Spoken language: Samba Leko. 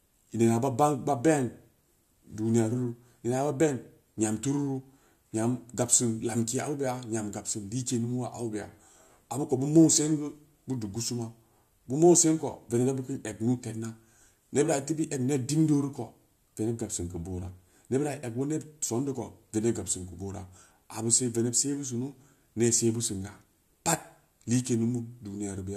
ba ben duniyaruru ma ba ben nya tururu ayam gabsin lamke abubeya yam gabsin like numu au beya abu kou beu mou sen geu beu dug gusuma bau mou sen kou veneb da beu kin egn nuu tenna nebura beu teu beu egu nen dingdoru kou veneb gab sin keu boora nebura i eg beu nee son deou kou veneb gab sin ke boora abuse veneb se beu sunu ne sebusin ga pat like numu duniyaru beya